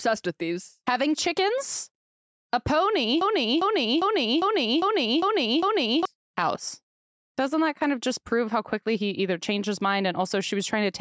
obsessed with these. Having chickens, a pony, House doesn't that kind of just prove how quickly he either changed his mind and also she was trying to take